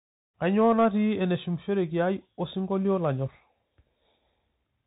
kainyio natii eneshumishoreki ai osingolio lanyor